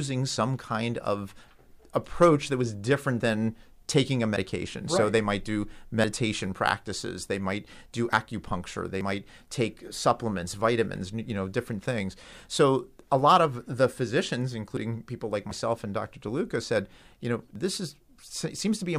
some kind of approach that was different than taking a medication. Right. So they might do meditation practices, they might do acupuncture, they might take supplements, vitamins, you know, different things. So a lot of the physicians, including people like myself and Dr. DeLuca, said, you know, this is seems to be